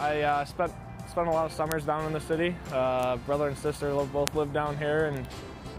I uh, spent spent a lot of summers down in the city. Uh, brother and sister both live down here, and